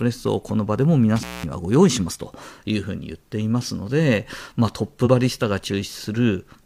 レッソをこの場でも皆にはご用意しますというふうに言っていますので、まあ、トップバリスタが抽出する